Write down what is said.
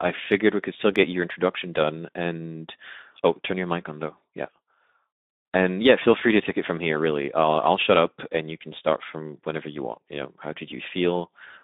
I figured we could still get your introduction done and oh, turn your mic on though. Yeah. And yeah, feel free to take it from here. Really, I'll shut up, and you can start from whenever you want. You know, how did you feel?